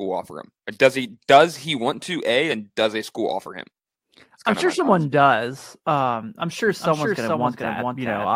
school offer him? does he does he want to a and does a school offer him? I'm sure someone thoughts. does. Um, I'm sure someone's going to want that. You know,